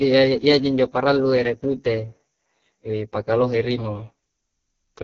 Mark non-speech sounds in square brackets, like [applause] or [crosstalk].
[unintelligible] iyya ji injo parallu ere pute ri pakalohe rinung.